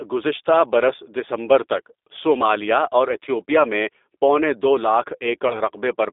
گذشتہ برس دسمبر تک صومالیہ اور ایتھوپیا میں پونے دو لاکھ ایکڑ رقبے پر